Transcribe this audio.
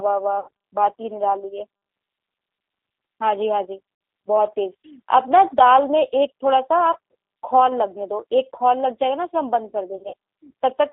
वाह वाह बात ही निराली है हाँ जी हाँ जी बहुत तेज अब ना दाल में एक थोड़ा सा आप खौल लगने दो एक खौल लग जाएगा ना फिर हम बंद कर देंगे तब तक